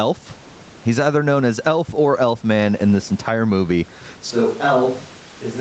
Elf. He's either known as Elf or Elf Man in this entire movie. So Elf is in the